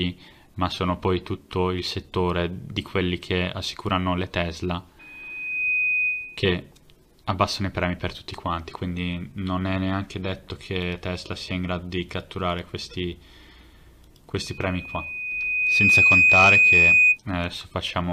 qui, ma sono poi tutto il settore di quelli che assicurano le Tesla che abbassano i premi per tutti quanti, quindi non è neanche detto che Tesla sia in grado di catturare questi, questi premi qua. Senza contare che adesso eh, facciamo